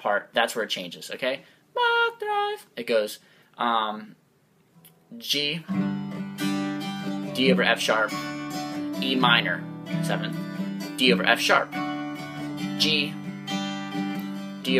part, that's where it changes, okay? Mock drive. It goes um, G, D over F sharp, E minor, 7th, D over F sharp, G, D